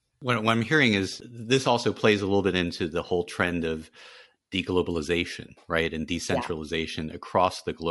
What, what I'm hearing is this also plays a little bit into the whole trend of deglobalization, right, and decentralization yeah. across the